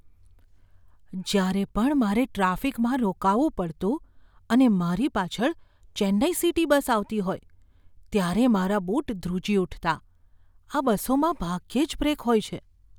જ્યારે પણ મારે ટ્રાફિકમાં રોકાવું પડતું અને મારી પાછળ ચેન્નાઈ સિટી બસ આવતી હોય ત્યારે મારા બુટ ધ્રુજી ઉઠતા, આ બસોમાં ભાગ્યે જ બ્રેક હોય છે.